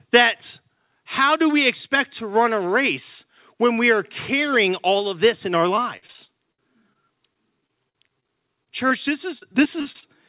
that how do we expect to run a race when we are carrying all of this in our lives? Church, this is this is